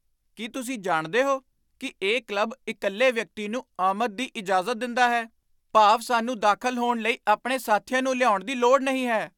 ਕੀ ਤੁਸੀਂ ਜਾਣਦੇ ਹੋ ਕਿ ਇਹ ਕਲੱਬ ਇਕੱਲੇ ਵਿਅਕਤੀ ਨੂੰ ਆਮਦ ਦੀ ਇਜਾਜ਼ਤ ਦਿੰਦਾ ਹੈ? ਭਾਵ ਸਾਨੂੰ ਦਾਖ਼ਲ ਹੋਣ ਲਈ ਆਪਣੇ ਸਾਥੀਆਂ ਨੂੰ ਲਿਆਉਣ ਦੀ ਲੋੜ ਨਹੀਂ ਹੈ!